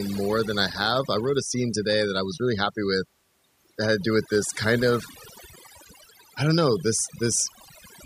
more than I have. I wrote a scene today that I was really happy with that had to do with this kind of I don't know, this this